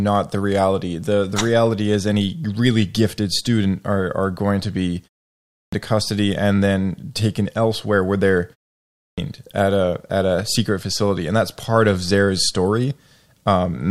not the reality. The the reality is any really gifted student are are going to be into custody and then taken elsewhere where they're trained at a at a secret facility, and that's part of Zare's story. Um, and